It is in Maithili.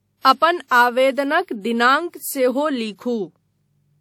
अपन आवेदनक दिनांक सेहो लिखू।